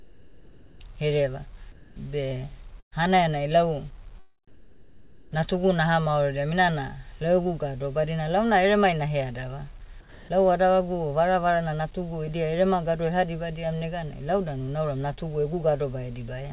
hereva. Beh, hanaianai lau, natugu naha maorodiam inana lau egu gado badina launa eremai naheadava. Lau adavagu varavarana natugu ediai erema gado eha dibadiam neganai lau danu nauram natugu egu gado bae dibaia.